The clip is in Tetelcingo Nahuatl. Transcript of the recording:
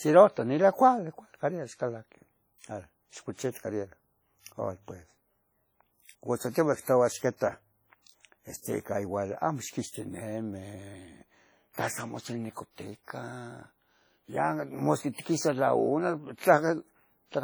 Cironto nira cuali, cuali, carierah ixcalaqui, cochito cariera, arale pues. Auan tzontiaueh quihtoua ixquita, ixquita igual amo ixquixtineme tas amo yen nicotica, ya mosqui tiquisa la una, tla cah tiquisa la una,